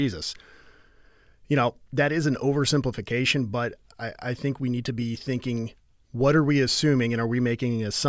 Jesus you know, that is an oversimplification, but I, I think we need to be thinking what are we assuming and are we making an